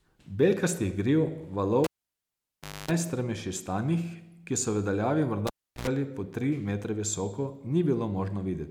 Belkastih griv valov najstrmejših stanjih, ki so v daljavi morda segali po tri metre visoko, ni bilo možno videti.